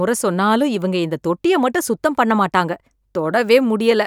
முறை சொன்னாலும் இவங்க இந்த தொட்டியை மட்டும் சுத்தம் பண்ண மாட்டாங்க. தொடவே முடியல